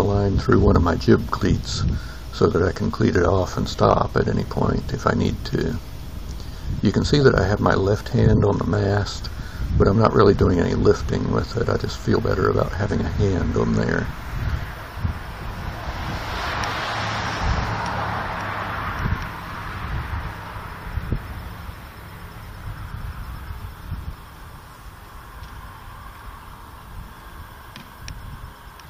line through one of my jib cleats so that I can cleat it off and stop at any point if I need to. You can see that I have my left hand on the mast, but I'm not really doing any lifting with it. I just feel better about having a hand on there.